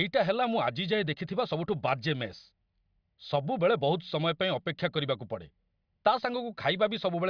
ଏଇଟା ହେଲା ମୁଁ ଆଜି ଯାଏଁ ଦେଖିଥିବା ସବୁଠୁ ବାଜେ ମେସ୍ । ସବୁବେଳେ ବହୁତ ସମୟ ପାଇଁ ଅପେକ୍ଷା କରିବାକୁ ପଡ଼େ, ତା'ସାଙ୍ଗକୁ ଖାଇବା ବି ସବୁବେଳେ